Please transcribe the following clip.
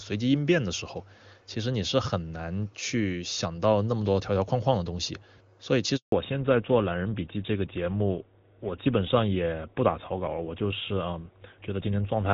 随机应变的时候，其实你是很难去想到那么多条条框框的东西。所以，其我现在做《懒人笔记》这个节目，我基本上也不打草稿了，我就是嗯，觉得今天状态